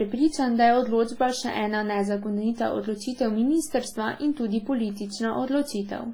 prepričan, da je odločba še ena nezakonita odločitev ministrstva in tudi politična odločitev.